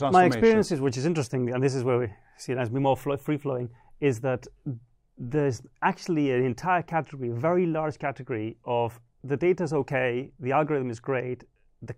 transformation. My experience is, which is interesting, and this is where we see it as more flow, free flowing, is that there's actually an entire category, a very large category of the data is okay, the algorithm is great, the